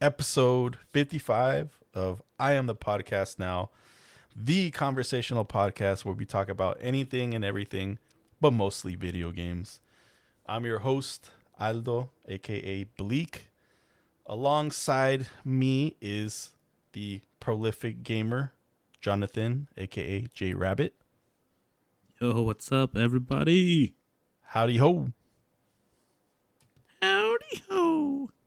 episode 55 of I Am the Podcast Now, the conversational podcast where we talk about anything and everything, but mostly video games. I'm your host, Aldo, aka Bleak. Alongside me is the prolific gamer, Jonathan, aka J Rabbit. Yo, what's up, everybody? Howdy ho. Howdy ho.